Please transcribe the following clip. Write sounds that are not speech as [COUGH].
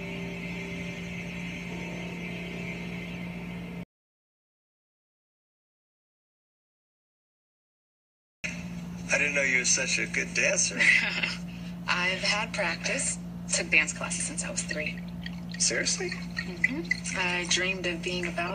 I didn't know you were such a good dancer. [LAUGHS] I've had practice. Took dance classes since I was three. Seriously? Mm-hmm. I dreamed of being a